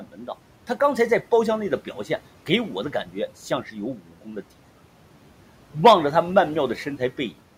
门道。他刚才在包厢内的表现，给我的感觉像是有武功的底子。望着他曼妙的身材背影，